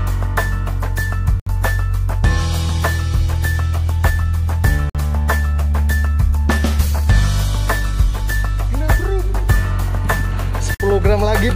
10 gram lagi,